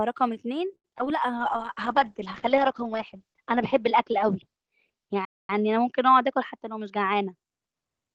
رقم اتنين او لا ه- ه- هبدل هخليها رقم واحد انا بحب الاكل قوي يعني انا ممكن اقعد اكل حتى لو مش جعانه يعني